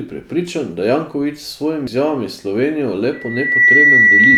prepričan, da Janković s svojimi izjavami Slovenijo le po nepotrebnem deli.